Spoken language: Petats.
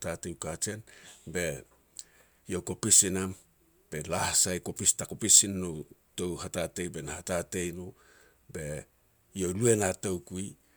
hatatei u kajen, be iau kopis i nam, be la sai kopis takopis sin no tou hatatei be na hatatei no, be eiau lu e na toukui,